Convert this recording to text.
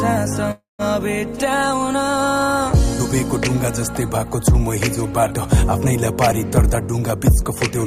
जहाँसम्म भेट्टाउन डुबेको डुङ्गा जस्तै भएको छु म हिजो बाटो आफ्नैलाई पारी तर्दा डुङ्गा बिचको फुट्यो